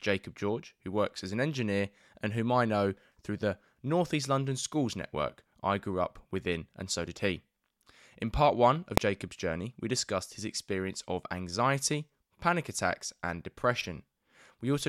Jacob George, who works as an engineer and whom I know through the Northeast London Schools Network I grew up within, and so did he. In part one of Jacob's journey, we discussed his experience of anxiety, panic attacks, and depression. We also